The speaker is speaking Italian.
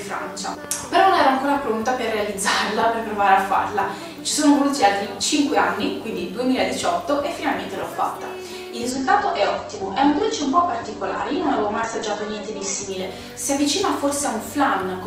Francia. Però non ero ancora pronta per realizzarla, per provare a farla. Ci sono voluti altri 5 anni, quindi 2018, e finalmente l'ho fatta. Il risultato è ottimo, è un dolce un po' particolare, io non avevo mai assaggiato niente di simile, si avvicina forse a un flan